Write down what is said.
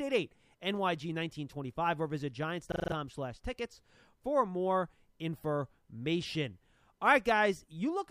888-NYG-1925 or visit giants.com slash tickets for more information. All right, guys, you look